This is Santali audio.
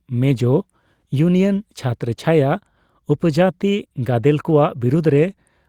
ᱢᱮᱡᱳ ᱩᱭᱱᱤᱭᱟᱱ ᱪᱷᱚᱛᱨᱚ ᱪᱷᱟᱭᱟ ᱩᱯᱚᱡᱟᱛᱤ ᱜᱟᱰᱮᱞ ᱠᱚᱣᱟᱜ ᱵᱤᱨᱩᱫ ᱨᱮ